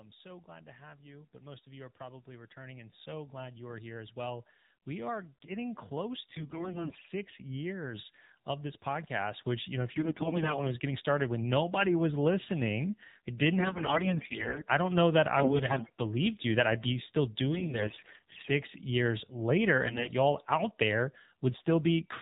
So glad to have you. But most of you are probably returning and so glad you are here as well. We are getting close to going on six years of this podcast, which, you know, if you would have told me that when it was getting started, when nobody was listening, I didn't have an audience here, I don't know that I would have believed you that I'd be still doing this six years later and that y'all out there would still be